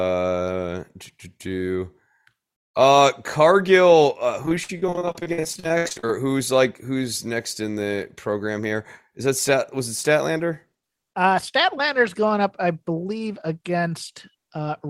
Uh do uh Cargill uh, who's she going up against next or who's like who's next in the program here? Is that Stat was it Statlander? Uh Statlander's going up I believe against uh